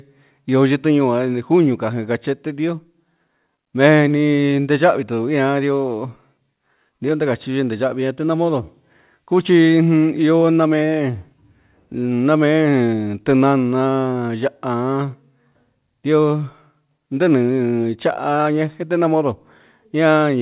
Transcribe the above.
io nditi yuu juñu cayu cachete ndioo vee ni ndayhvi ndi tuu ndioo ndioo nda cachi ndi nda yahvi ña modo uchi namee namee tinana yaha ndioo ndee ni chaha ni ña modo ña